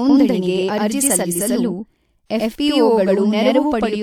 ನೋಂದಣಿಗೆ ಅರ್ಜಿ ಸಲ್ಲಿಸಲು ಎಫ್ಪಿಒಗಳು ನೆರವು ಪಡೆಯುತ್ತವೆ.